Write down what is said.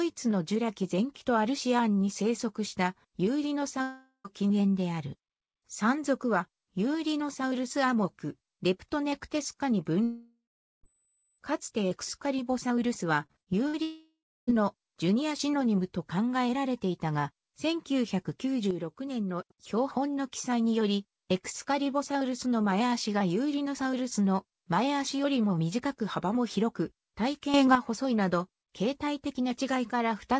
イツのジュラキ前期とアルシアンに生息した、ユーリノサ起源である。三族は、ユーリノサウルスモ目、レプトネクテス科に分かつてエクスカリボサウルスは、ユーリのジュニアシノニムと考えられていたが、1996年の標本の記載により、エクスカリボサウルスの前足がユーリノサウルスの前足よりも短く幅も広く、体型が細いなど、形態的な違いから2